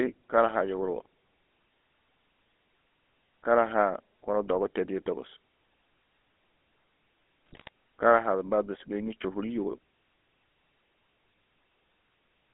karahaa yuguruwo, karahaa kunu dogu tedîe togus, karahaa a di baddu sûgoi nû čôhuri yuguruk.